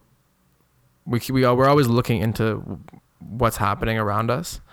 We we are, we're always looking into what's happening around us.